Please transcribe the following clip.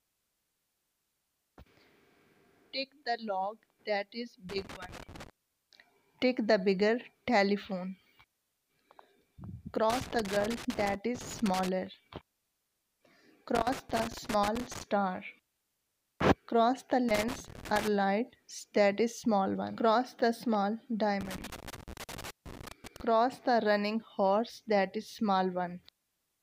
Take the log that is big one. Take the bigger telephone. Cross the girl that is smaller. Cross the small star. Cross the lens or light that is small one. Cross the small diamond. Cross the running horse that is small one.